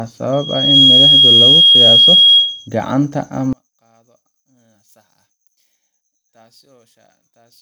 sabab u ah in milixda lagu qiyaaso gacanta ama qaado aan sax ahayn, taasoo